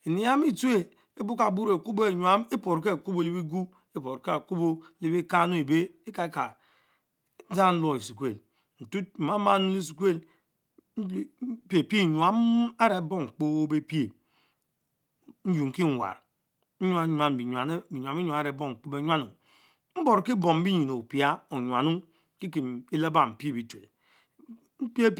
Ench yamine touch Eburrkah akubo ayamii ehh nyam, Epuorki Akubbo le biegown, Epnowkie Akubo le biekanı Ekakah ndzana no Esukuel, mma mmanu Le Esukul mpie pie Enyama are bom toue ben pie, nyuenki nwarr, nyanyuan bie nyan bie nyan bienyan are bom kpo beh nyanu, nborrki bom benyin Opia, Onyamn Kekie eleba mpie betuel. mpich